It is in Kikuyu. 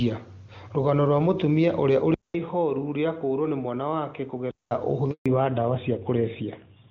Rũgano rwa mũtumia ũrĩa ũrĩ na ihoru rĩa kũũrwo nĩ mwana wake kũgerera ũhũthĩri wa ndawa cia kũrebia